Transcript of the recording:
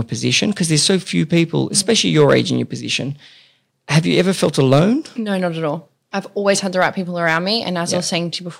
position? Because there's so few people, mm. especially your age in your position. Have you ever felt alone? No, not at all. I've always had the right people around me. And as yeah. I was saying to you